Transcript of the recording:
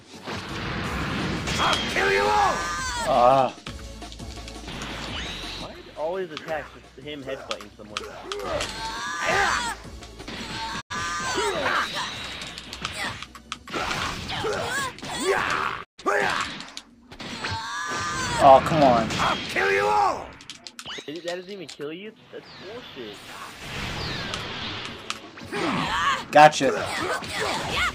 I'll kill you all! Ah. Uh his attacks just him headbutting someone. Oh, come on. I'll kill you all! That doesn't even kill you? That's bullshit. Gotcha.